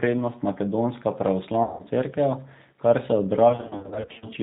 prednost Makedonska pravoslavna cerkev, kar se odraža na več